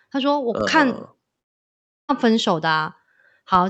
？”他说：“我看要分手的啊，好，